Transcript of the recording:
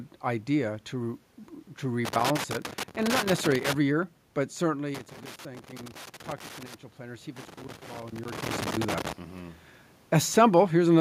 good idea to, to rebalance it. And not necessarily every year, but certainly it's a good thinking. Talk to your financial planner, see if it's worthwhile in your case to do that. Mm-hmm. Assemble, here's